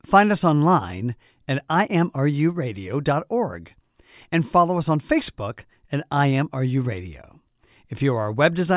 Find us online at imruradio.org and follow us on Facebook at IMRU Radio. If you are a web